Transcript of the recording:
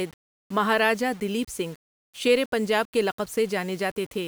مہاراجا دلیپ سنگھ شیر پنجاب کے لقب سے جانے جاتے تھے ۔